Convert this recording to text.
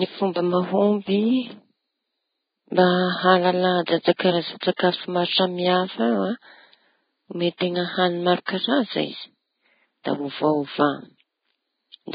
Ny fomba mahomby mba ahalala ajaja karazan-tsakafo maro samihafa io. Omen-teña hañina maro karaza izy da ovaova